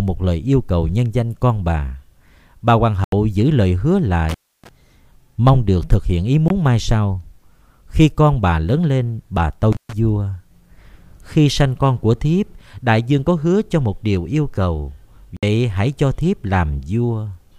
một lời yêu cầu nhân danh con bà. Bà hoàng hậu giữ lời hứa lại, mong được thực hiện ý muốn mai sau. Khi con bà lớn lên, bà tâu vua khi sanh con của thiếp, đại dương có hứa cho một điều yêu cầu, vậy hãy cho thiếp làm vua.